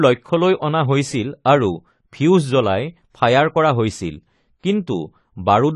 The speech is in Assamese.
লক্ষ্যলৈ অনা হৈছিল আৰু ফিউজ জ্বলাই ফায়াৰ কৰা হৈছিল, কিন্তু বাৰুদৰ